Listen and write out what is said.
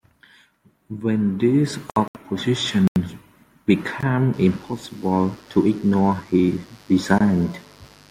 When this opposition became impossible to ignore, he resigned.